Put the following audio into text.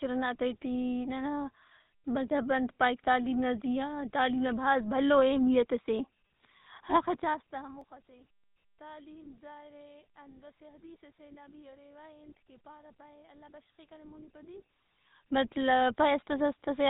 نا تہٹی، ننا مذہب انت پائک تعلیم نا زیا۔ تعلیم نا بھاز بھلو اہمیت ئس اے۔ اخہ چاس تہ ہموخس اے۔ تعلیم ظاہر اے انت ئسے نا بھی روا اے انت کہ پارہ، پائہہ، اللہ بشخہِ کنے مونی پدی۔ مطلب پائہہ اسٹ ئس اسٹ ئسے